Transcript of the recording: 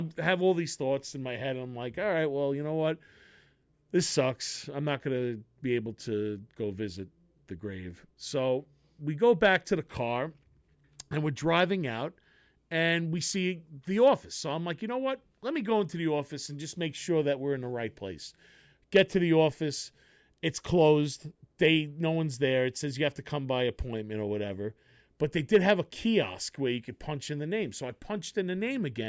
I'm, i have all these thoughts in my head and i'm like all right well you know what this sucks i'm not going to be able to go visit the grave so we go back to the car and we're driving out and we see the office so i'm like you know what let me go into the office and just make sure that we're in the right place get to the office it's closed. They no one's there. It says you have to come by appointment or whatever. But they did have a kiosk where you could punch in the name. So I punched in the name again,